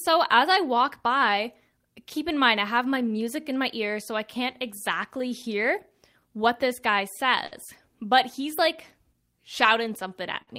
so as I walk by, keep in mind I have my music in my ear, so I can't exactly hear what this guy says, but he's like shouting something at